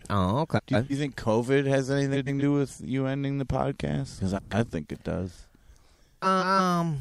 Oh, okay. Do you think COVID has anything to do with you ending the podcast? Because I think it does. Um,